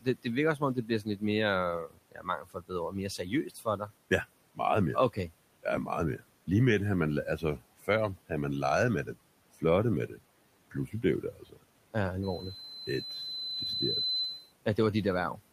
det, det virker som om, det bliver sådan lidt mere, ja, mange for et bedre ord, mere seriøst for dig? Ja, meget mere. Okay. Ja, meget mere. Lige med det havde man, altså før havde man leget med det, flørtet med det. Pludselig blev det altså... Ja, alvorligt. Et decideret... Ja, det var dit erhverv.